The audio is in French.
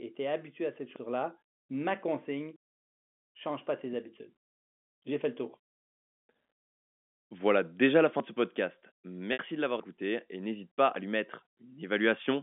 et tu es habitué à cette chaussure-là, ma consigne, change pas tes habitudes. J'ai fait le tour. Voilà déjà la fin de ce podcast. Merci de l'avoir écouté et n'hésite pas à lui mettre une évaluation